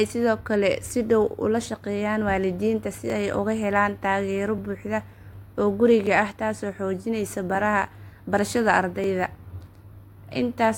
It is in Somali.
sidoo kale si dhow ula shaqeeyaan waalidiinta si ay uga helaan taageero buuxda oo guriga ah taasoo xoojinaysa barashada ardayda. Intaa